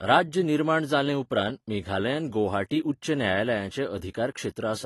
राज्य निर्माण जाले उपरांत मेघालयांत गौहाटी उच्च न्यायालयाचें अधिकारक्षेत्र आसा.